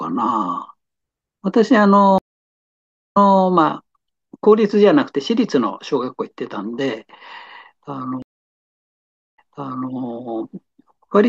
かな。私、あの、まあ、公立じゃなくて私立の小学校行ってたんで、あの、割